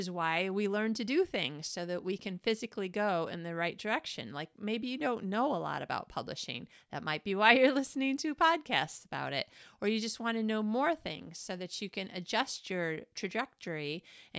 is why we learn to do things so that we can physically go in the right direction. Like maybe you don't know a lot about publishing. That might be why you're listening to podcasts about it, or you just want to know more things so that you can adjust your trajectory